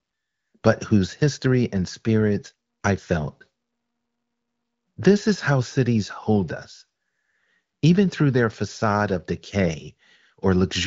but whose history and spirits I felt. This is how cities hold us. Even through their facade of decay or